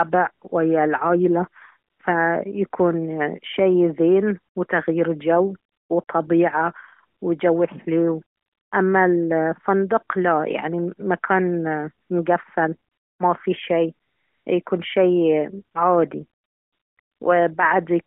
الربع ويا العايلة فيكون شيء زين وتغير جو وطبيعة وجو حليو اما الفندق لا يعني مكان مقفل ما في شي يكون شي عادي وبعد يكون